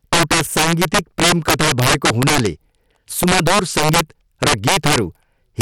एउटा साङ्गीतिक प्रेम कथा भएको हुनाले, सुमधुर सङ्गीत र गीतहरू